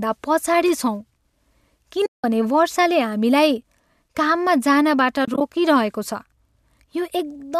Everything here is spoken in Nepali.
पछाडि छौँ किनभने वर्षाले हामीलाई काममा जानबाट रोकिरहेको छ, यो एकदम